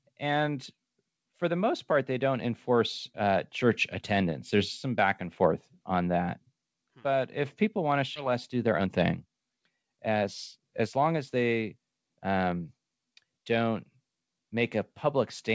and for the most part, they don't enforce uh, church attendance. There's some back and forth on that. Hmm. But if people want to show or less do their own thing, as as long as they um, don't make a public